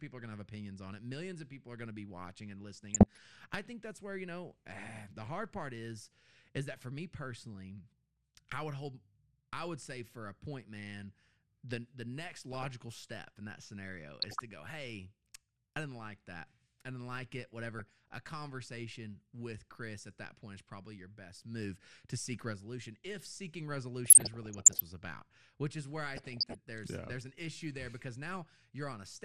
people are going to have opinions on it. Millions of people are going to be watching and listening. And I think that's where you know eh, the hard part is, is that for me personally, I would hold, I would say for a point man, the the next logical step in that scenario is to go, hey, I didn't like that. I didn't like it, whatever. A conversation with Chris at that point is probably your best move to seek resolution if seeking resolution is really what this was about, which is where I think that there's yeah. there's an issue there because now you're on a